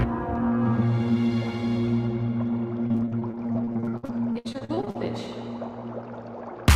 It's your goldfish.